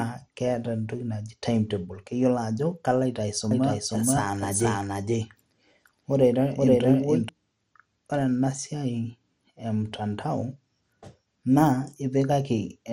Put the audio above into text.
keeta entoki naji timetable keyiolo ajo kaloito aisuma esaaa naje ore ira entoiwuoi ore ena siai e [mtandao naa ipikaki